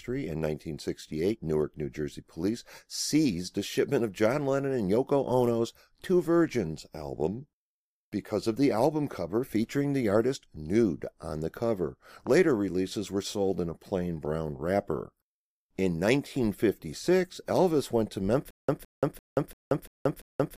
in 1968, Newark, New Jersey police seized a shipment of John Lennon and Yoko Ono's Two Virgins album because of the album cover featuring the artist nude on the cover. Later releases were sold in a plain brown wrapper. In 1956, Elvis went to Memphis